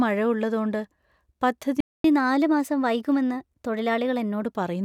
മഴ ഉള്ളതോണ്ട് പദ്ധതി നാല് മാസം വൈകുമെന്ന് തൊഴിലാളികൾ എന്നോട് പറയുന്നു.